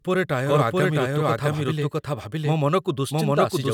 corporate ଆୟର ଆଗାମୀ ଋତୁ କଥା ଭାବିଲେ ମୋ ମନକୁ